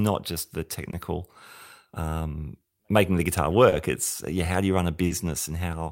not just the technical um, making the guitar work. It's yeah, how do you run a business and how